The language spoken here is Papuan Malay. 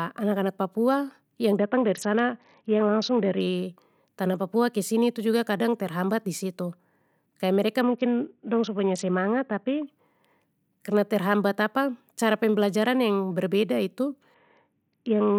anak anak papua yang datang dari sana yang langsung dari tanah papua kesini tu juga kadang terhambat disitu, kaya mereka mungkin dong su punya semangat tapi, karna terhambat cara pembelajaran yang berbeda itu yang